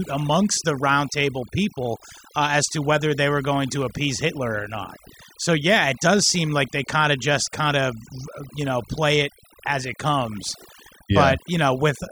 amongst the Roundtable people uh, as to whether they were going to appease Hitler or not. So yeah, it does seem like they kind of just kind of you know play it as it comes, yeah. but you know with